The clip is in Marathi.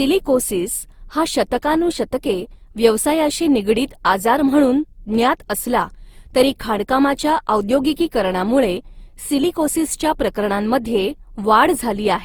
सिलिकोसिस हा शतकानुशतके व्यवसायाशी निगडीत आजार म्हणून ज्ञात असला तरी, खाणकामाच्या औद्योगिकीकरणामुळे सिलिकोसिसच्या प्रकरणांमध्ये वाढ झाली